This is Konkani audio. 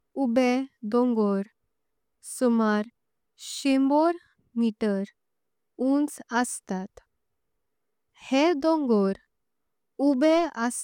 उबे डोंगर सुमार शेंबोर मीटर ऊंच असतात। हेम डोंगर उबे